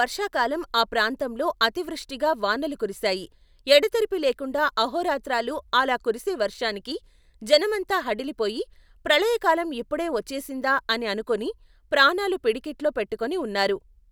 వర్షాకాలం ఆ ప్రాంతంలో అతివృష్టిగా వానలు కురిశాయి ఎడతెరిపి లేకుండా అహోరాత్రాలూ అలా కురిసే వర్షానికి జనమంతా హడలిపోయి ప్రళయకాలం ఇప్పుడే వచ్చేసిందా అని అనుకొని ప్రాణాలు పిడికిట్లో పెట్టుకుని ఉన్నారు.